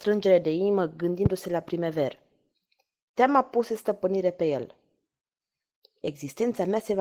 strângere de inimă gândindu-se la primever. Teama puse stăpânire pe el. Existența mea se va